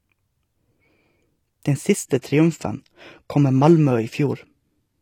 Den siste triumfen kom med Malmö i fjor.